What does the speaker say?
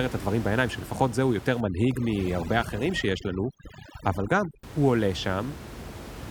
את הדברים בעיניים, שלפחות זה הוא יותר מנהיג מהרבה אחרים שיש לנו, אבל גם הוא עולה שם,